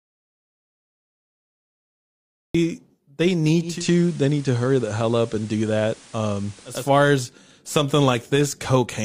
legalize They they need to they need to hurry the hell up and do that. Um, as far as something like this, cocaine,